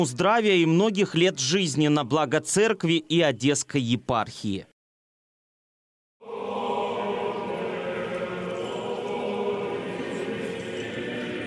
здравия и многих лет жизни на благо церкви и Одесской епархии.